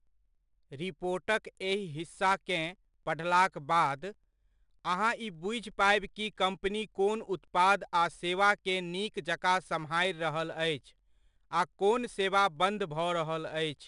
रिपोर्टक एहि हिस्साकेँ पढ़लाक बाद, अहाँ ई बुझि पायब कि कम्पनी कोन उत्पाद आ सेवाकेँ नीक जकाँ सम्हारि रहल अछि आ कोन सेवा बंद भऽ रहल अछि।